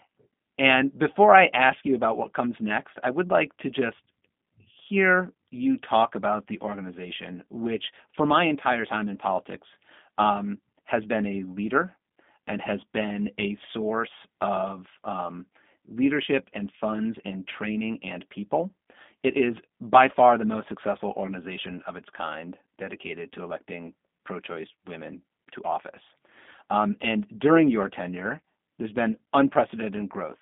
And before I ask you about what comes next, I would like to just hear you talk about the organization, which for my entire time in politics um, has been a leader and has been a source of. Um, leadership and funds and training and people. It is by far the most successful organization of its kind dedicated to electing pro choice women to office. Um, and during your tenure, there's been unprecedented growth.